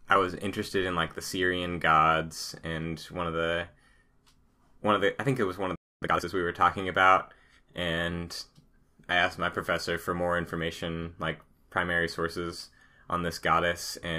I was interested in like the Syrian gods, and one of the one of the I think it was one of the goddesses we were talking about and I asked my professor for more information, like primary sources on this goddess, and